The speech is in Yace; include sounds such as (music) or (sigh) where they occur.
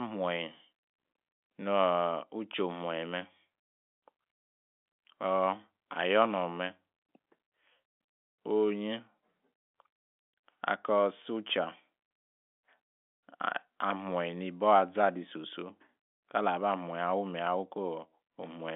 afumiyin nor ucha ofumiyinme (hesitation) ayonorme; onyin. akuo su ucha afumiyi waa’ zadi soso kali wee fumiyin awumayin awuko ofumayinme,